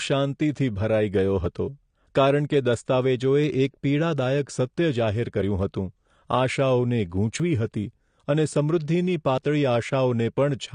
શાંતિથી ભરાઈ ગયો હતો કારણ કે દસ્તાવેજોએ એક પીડાદાયક સત્ય જાહેર કર્યું હતું, આશાઓને ગૂંચવી હતી અને સમૃદ્ધિની પાતળી આશાઓને પણ